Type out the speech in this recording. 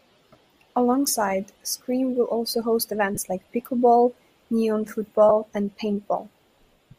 Alongside, Skream will also host events like Pickle-ball, neon football and Paintball.